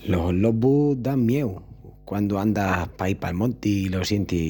Los lobus dan mieu quandu andas paí pal monti i los sientis